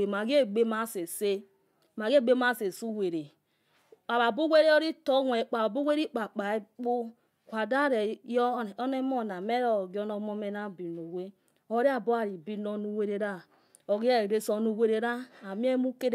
maghi egbema sese uwele ababa bu uwele otor muo kpo ababi uwolo olo uaavha, okhada yo enemor namero ghi omome bino gwe, ouaboya ubinonu, uwele la, ugie lesounnu uwele, amos